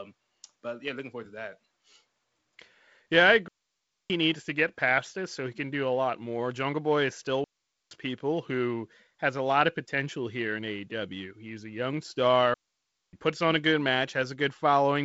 um, but yeah, looking forward to that. Yeah, I agree. he needs to get past this so he can do a lot more. Jungle Boy is still people who has a lot of potential here in AEW. He's a young star. puts on a good match, has a good following,